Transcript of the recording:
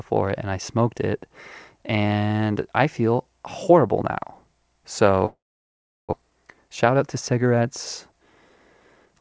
before, and I smoked it, and I feel horrible now. So, shout out to cigarettes.